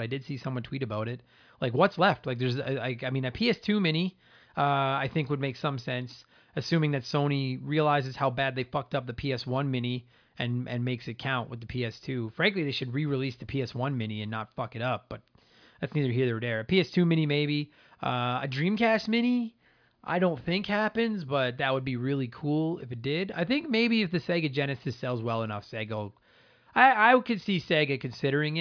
I did see someone tweet about it. Like, what's left? Like, there's, uh, I mean, a PS2 Mini uh, I think would make some sense, assuming that Sony realizes how bad they fucked up the PS1 Mini and and makes it count with the PS2. Frankly, they should re-release the PS1 Mini and not fuck it up. But that's neither here nor there. A PS2 Mini maybe, uh, a Dreamcast Mini. I don't think happens, but that would be really cool if it did. I think maybe if the Sega Genesis sells well enough, Sega. I, I could see Sega considering